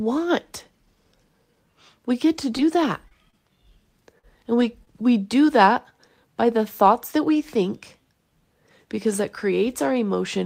want. We get to do that. And we we do that by the thoughts that we think because that creates our emotion,